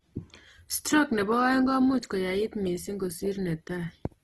Stroke nebo oeng komuch koyait missing kosir netai